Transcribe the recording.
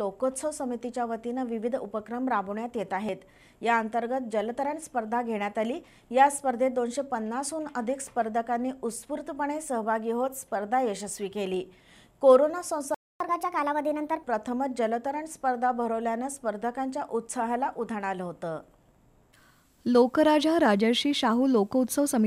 लोकोत्सव समितीच्या वतीनं विविध उपक्रम राबवण्यात येत आहेत या अंतर्गत जलतरण स्पर्धा घेण्यात आली या स्पर्धेत दोनशे पन्नासहून अधिक स्पर्धकांनी उत्स्फूर्तपणे सहभागी होत स्पर्धा यशस्वी केली कोरोना संसर्गाच्या कालावधीनंतर प्रथमच जलतरण स्पर्धा भरवल्यानं स्पर्धकांच्या उत्साहाला उधाण आलं होतं लोकराजा राजर्षी शाहू लोकोत्सव